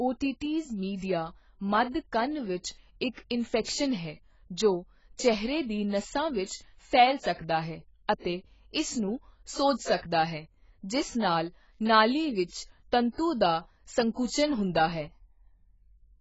Otitis media ਮੱਧ ਕੰਨ ਵਿੱਚ ਇੱਕ ਇਨਫੈਕਸ਼ਨ ਹੈ, ਜੋ ਚਿਹਰੇ ਦੀ ਨਸਾਂ ਵਿੱਚ ਫੈਲ ਸਕਦਾ ਹੈ ਅਤੇ ਇਸ ਨੂੰ ਸੋਜ ਸਕਦਾ ਹੈ, ਜਿਸ ਨਾਲ ਨਾਲੀ ਵਿੱਚ ਤੰਤੂ ਦਾ ਸੰਕੁਚਨ ਹੁੰਦਾ ਹੈ।